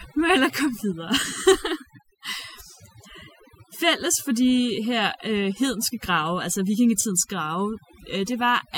Vi må hellere komme videre. Fælles for de her øh, hedenske grave, altså vikingetidens grave, øh, det var,